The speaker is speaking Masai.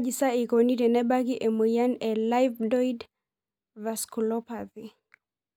see eikoni tenebaki emoyian e Livedoid vasculopathy?